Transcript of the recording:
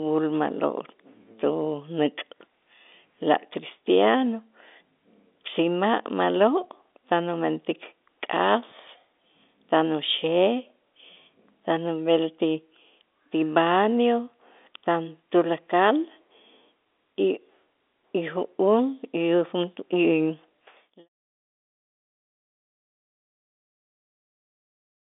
ma'lo' tunäk' la cristiano xi'mal ma'lo' tan umentik k'as tan uxej tan ub'el ti- ti baño tan tulakal y y uju'um y juntu y la la cama tan u awaan tan